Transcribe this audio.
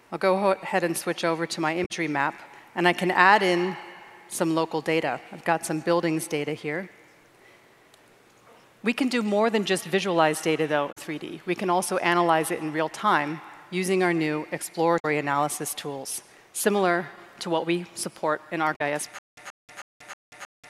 I'll go ahead and switch over to my imagery map, and I can add in some local data. I've got some buildings data here. We can do more than just visualize data, though, 3D. We can also analyze it in real time using our new exploratory analysis tools, similar to what we support in ArcGIS